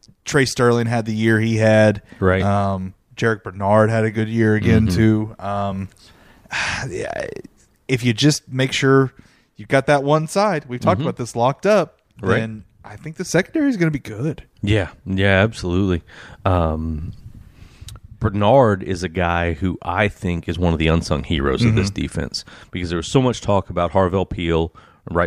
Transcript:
Tre Sterling had the year he had, right? Um, Jarrick Bernard had a good year again mm-hmm. too. Um, yeah, if you just make sure you've got that one side, we've talked mm-hmm. about this locked up, right. then I think the secondary is going to be good. Yeah, yeah, absolutely. Um, Bernard is a guy who I think is one of the unsung heroes mm-hmm. of this mm-hmm. defense because there was so much talk about Harvell Peel,